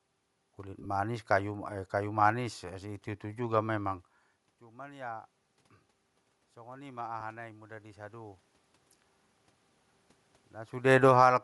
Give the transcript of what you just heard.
kulit manis ka- kayu manis, sei tu itu juga memang. Cuman ya, songonima ahanai muda isadun, nasude do halak